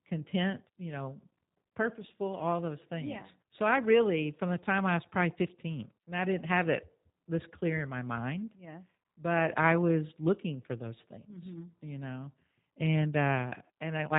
content, you know, purposeful, all those things. Yeah. So I really, from the time I was probably 15, and I didn't have it this clear in my mind. Yeah. But I was looking for those things, mm-hmm. you know. And uh, and I, like